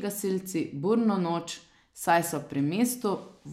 gasilci burno noč, saj so pri mestu